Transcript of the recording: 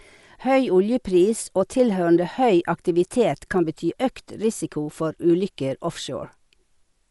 Høy oljepris og tilhørende høy aktivitet kan bety økt risiko for ulykker offshore.